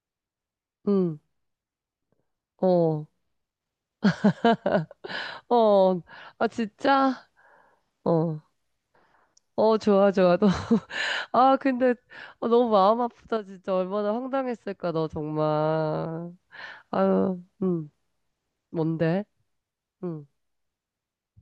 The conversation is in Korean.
응, 어, 어, 아, 진짜? 어, 어, 좋아, 좋아. 너, 아, 근데 어, 너무 마음 아프다, 진짜. 얼마나 황당했을까, 너 정말. 아유, 응, 뭔데? 응,